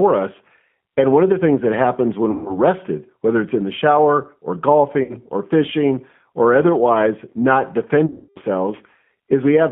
us? And one of the things that happens when rested, whether it's in the shower or golfing or fishing or otherwise not defending ourselves, is we have